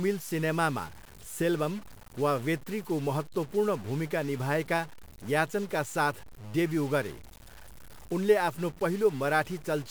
तमिल सिनेमामा सेल्वम वा वेत्रीको महत्त्वपूर्ण भूमिका निभाएका याचनका साथ डेब्यू गरे, उनले आफ्नो पहिलो मराठी